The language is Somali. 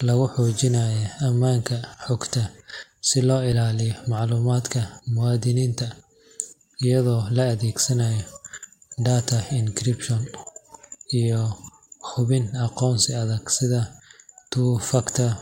lagu xoojinayo ammaanka xogta si loo ilaaliyo macluumaadka muwaadiniinta, iyadoo la adeegsanayo data encryption iyo hubin aqoonsi adag sida two-factor